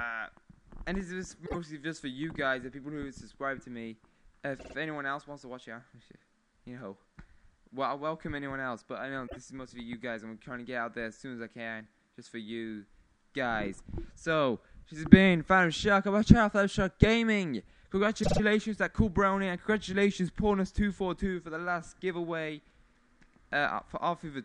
Uh, and this is mostly just for you guys, the people who subscribe to me. Uh, if anyone else wants to watch it, you know, well, I welcome anyone else. But I know this is mostly for you guys. I'm trying to get out there as soon as I can, just for you guys. So, this has been Phantom Shark about Channel Phantom Shark Gaming. Congratulations, that cool brownie, and congratulations, Pornus242, for the last giveaway uh, for our FIFA